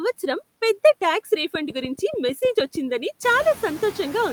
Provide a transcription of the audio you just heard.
సంవత్సరం పెద్ద tax refund గురించి మెసేజ్ వచ్చిందని చాలా సంతోషంగా